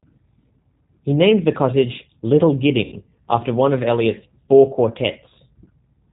He named the cottage "Little Gidding" after one of Eliot's "Four Quartets".